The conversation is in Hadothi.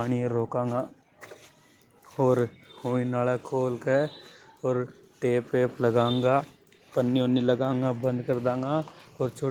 ओर यूनियें। नल ये खोल दे टेप वैप लगंगा, पन्नी बन्नी लगंगा । ओर यूनियें बंद